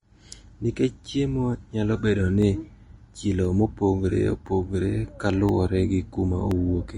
Nikech chiemo nyalo bedo gi chilo mopogre opogre kalure gi kuma owuoke.